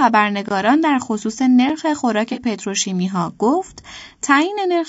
خبرنگاران در خصوص نرخ خوراک پتروشیمی ها گفت تعیین نرخ